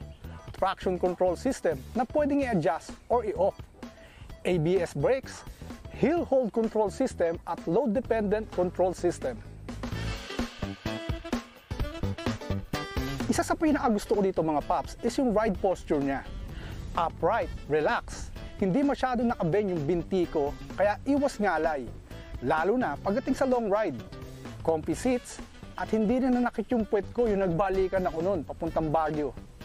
traction control system na pwedeng i-adjust or i-off. ABS brakes, heel hold control system at load dependent control system. Isa sa pinakagusto ko dito mga paps is yung ride posture niya. Upright, relax, hindi masyado nakabend yung binti ko kaya iwas ngalay. Lalo na pagdating sa long ride. Comfy seats at hindi na nanakit yung puwet ko yung nagbalikan ako noon papuntang Baguio.